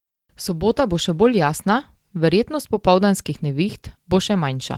Sobota bo še bolj jasna, verjetnost popoldanskih neviht bo še manjša.